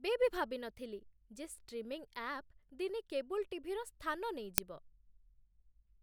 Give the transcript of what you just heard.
ବି ଭାବି ନଥିଲି ଯେ ଷ୍ଟ୍ରିମିଂ ଆପ୍ ଦିନେ କେବୁଲ ଟି.ଭି.ର ସ୍ଥାନ ନେଇଯିବ।